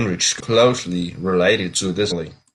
Hendrik Schoeman closely related to this family.